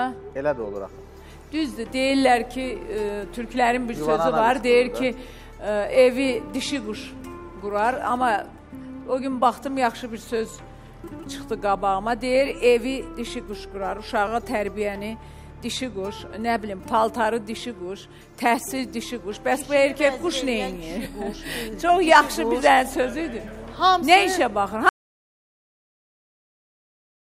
Elə də olur axı. Düzdür, deyirlər ki, e, türklərin bir Yuvan sözü var, deyir ki, e, evi dişi quş qurar, amma o gün baxdım yaxşı bir söz çıxdı qabağıma, deyir, evi dişi quş qurar, uşağa tərbiyəni dişi quş, nə bilim, paltarı dişi quş, təhsil dişi quş. Bəs bu erkək quş nə edir? Çox yaxşı bir dənə sözüdür. Hamısını, nə işə baxır?